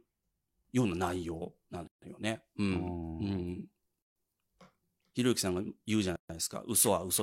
ような内容なのよね。うん。ひろゆきさんが言うじゃないですか。嘘は嘘